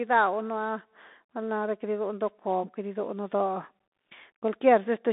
gidaw di nú ah, val’na queity gi dunu do cob queity giduunu doh cualquier dis th